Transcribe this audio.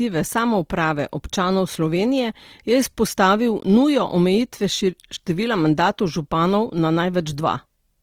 samouprave občanov Slovenije je izpostavil nujo omejitve števila mandatov županov na največ dva.